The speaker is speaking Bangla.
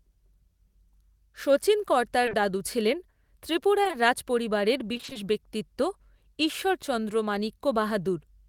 শচীনকর্তার দাদু ছিলেন ত্রিপুরার রাজ পরিবারের বিশেষ ব্যক্তিত্ব, ঈশ্বরচন্দ্র মাণিক্য বাহাদুর